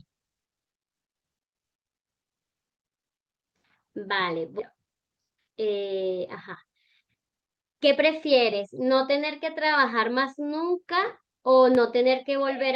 Vale, Allá. Eh, ajá. ¿Qué prefieres? ¿No tener que trabajar más nunca o no tener que volver